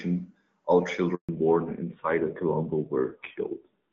all children born inside a kilombo were killed.